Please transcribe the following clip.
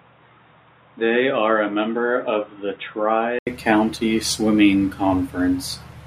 They are a member of the Tri-County Swimming Conference.